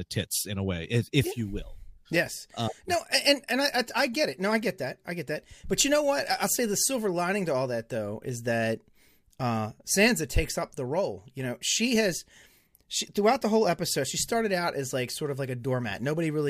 the tits in a way, if, if you will. Yes. Uh, no, and and I, I get it. No, I get that. I get that. But you know what? I'll say the silver lining to all that though is that uh, Sansa takes up the role. You know, she has she, throughout the whole episode, she started out as like sort of like a doormat. Nobody really